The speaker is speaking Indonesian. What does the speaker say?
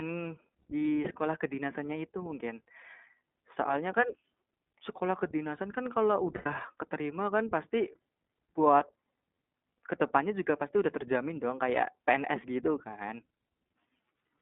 di sekolah kedinasannya itu mungkin. Soalnya kan sekolah kedinasan kan kalau udah keterima kan pasti buat kedepannya juga pasti udah terjamin dong kayak PNS gitu kan.